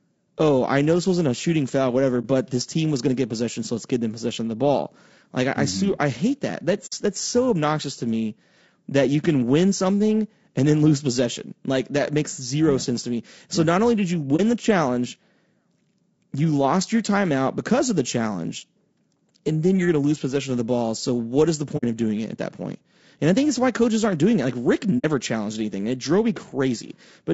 Oh, I know this wasn't a shooting foul, whatever, but this team was going to get possession, so let's get them possession of the ball. Like I, mm-hmm. I, su- I hate that. That's that's so obnoxious to me that you can win something and then lose possession. Like that makes zero yeah. sense to me. So yeah. not only did you win the challenge, you lost your timeout because of the challenge, and then you're going to lose possession of the ball. So, what is the point of doing it at that point? And I think it's why coaches aren't doing it. Like Rick never challenged anything. It drove me crazy. But